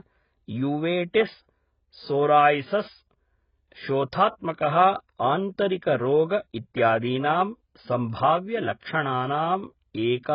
uveitis, psoriasis, शोथात्मकः आन्तरिकरोग इत्यादीनां सम्भाव्यलक्षणानाम् एकां